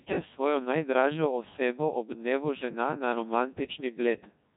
svojo najdražjo osebo ob dnevu žena na romantični Bled.